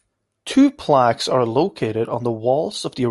Two plaques are located on the walls of the